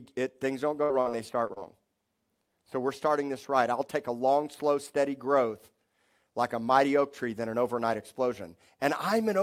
it, things don't go wrong, they start wrong. So we're starting this right. I'll take a long, slow, steady growth like a mighty oak tree than an overnight explosion. And I'm an